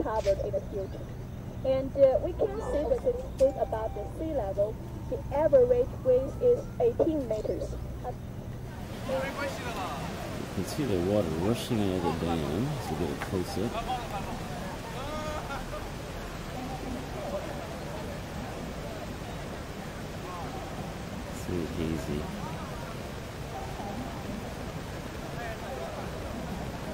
covered in the future. And uh, we can see that it is about the sea level. The average width is 18 meters. Uh, you can see the water rushing out of the dam. So get a close up. too hazy.